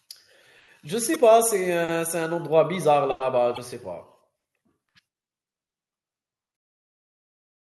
Je sais pas, c'est un c'est un endroit bizarre là-bas, je sais pas.